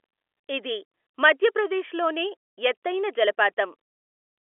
ఇది మధ్యప్రదేశ్లోనే ఎత్తైన జలపాతం.